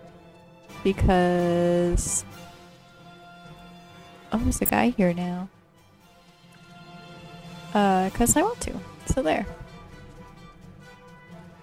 Because... Oh, there's a guy here now. Uh, because I want to. So there.